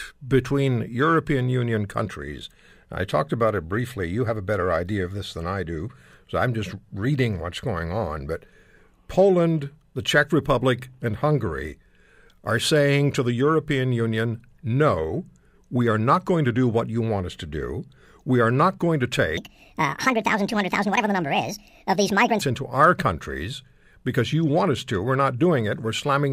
between European Union countries. I talked about it briefly. You have a better idea of this than I do, so I'm just reading what's going on. But Poland, the Czech Republic, and Hungary are saying to the European Union, no, we are not going to do what you want us to do. We are not going to take uh, 100,000, 200,000, whatever the number is, of these migrants into our countries – because you want us to. We're not doing it. We're slamming